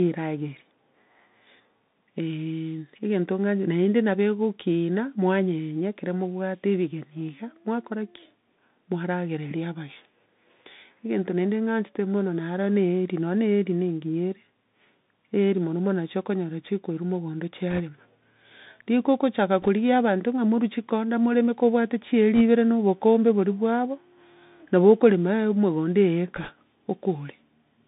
yaeragerie, eeh. Egento ng'anchete naende nabo egokina, mwanyenya ekero mobwate ebigeni iga, mwakora ki? Mwaragereria abageni. Egento naende ng'anchete mono, naaro na eeri, nonya na eeri na engiya ere, eeri mono mono nachio okonyora chikoirwa mogondo chiarema. Rika ogochaka korigia abanto ng'a morwe chikondo morema ka obwate chieeri ibere na obokombe boriaa bwabo, nabo okorema omogonda eeka okore,